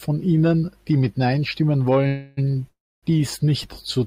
von Ihnen, die mit Nein stimmen wollen, dies nicht zu